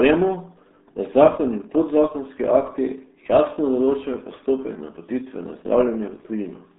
da zakon in podzakonski akti jasno določajo postopek napotitve na zdravljenje v tujino.